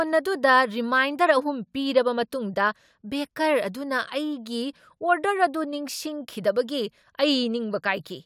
ꯑꯗꯨꯗ ꯔꯤꯃꯥꯏꯟꯗꯔ ꯑꯍꯨꯝ ꯄꯤꯔꯕ ꯃꯇꯨꯡꯗ ꯕꯦꯀꯔ ꯑꯗꯨꯅ ꯑꯩꯒꯤ ꯑꯣꯔꯗꯔ ꯑꯗꯨ ꯅꯤꯡꯁꯤꯡꯈꯤꯗꯕꯒꯤ ꯑꯩ ꯅꯤꯡꯕ ꯀꯥꯏꯈꯤ꯫